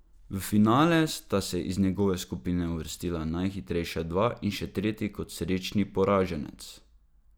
V finale sta se iz njegove skupine uvrstila najhitrejša dva in še tretji kot srečni poraženec.